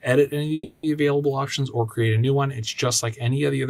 edit any of the available options or create a new one. It's just like any of the other